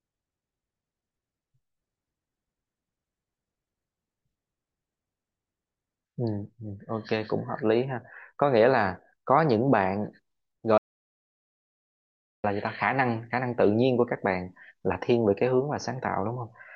ừ ừ ok cũng hợp lý ha có nghĩa là có những bạn gọi là gì ta khả năng khả năng tự nhiên của các bạn là thiên về cái hướng là sáng tạo đúng không